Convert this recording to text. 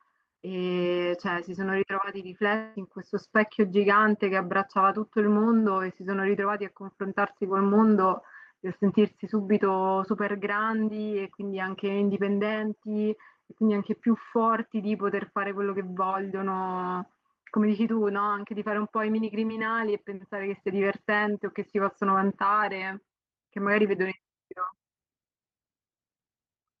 e cioè, si sono ritrovati riflessi in questo specchio gigante che abbracciava tutto il mondo e si sono ritrovati a confrontarsi col mondo eh, sentirsi subito super grandi e quindi anche indipendenti e quindi anche più forti di poter fare quello che vogliono, come dici tu, no? Anche di fare un po' i mini criminali e pensare che sia divertente o che si possono vantare, che magari vedono in giro.